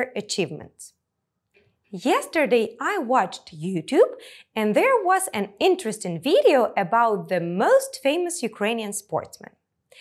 achievements. Yesterday I watched YouTube and there was an interesting video about the most famous Ukrainian sportsmen.